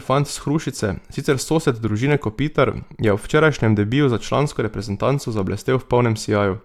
fant s Hrušice, sicer sosed družine Kopitar, je ob včerajšnjem debiju za člansko reprezentanco zablestel v polnem sijaju.